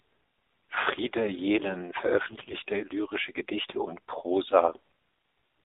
Frieder Jelen veröffentlichte lyrische Gedichte und Prosa.